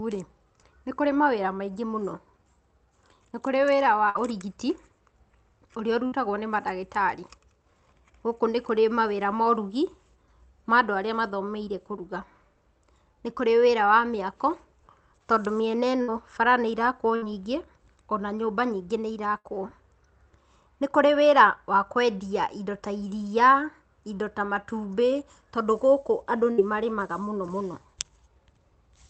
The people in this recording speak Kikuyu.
nĩ kũrĩ mawĩra maingĩ mũno, nĩ kũrĩ ũrigiti, ũrĩa ũrutagwo nĩ mandagĩtarĩ. Gũkũ nĩ kũrĩ mawĩra ma ũrugi, ma andũ arĩa mathomeire kũruga. Nĩ kũrĩ wĩra ma mĩako, tondũ mĩena ĩno bara nĩirakwo nyingĩ, o na nyũmba nyingĩ nĩirakwo. Nĩ kũrĩ wĩra wa kwendia indo ta iria, indo ta matumbĩ, tondũ gũkũ andũ nĩ marĩmaga mũno mũno.